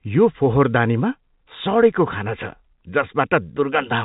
यो फोहोरदानीमा सडेको खाना छ जसबाट दुर्गन्ध